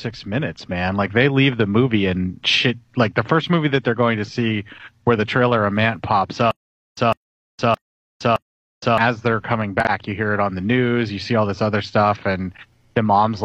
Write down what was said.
six minutes, man. Like they leave the movie and shit. Like the first movie that they're going to see, where the trailer of Mant pops up, as they're coming back, you hear it on the news. You see all this other stuff, and the mom's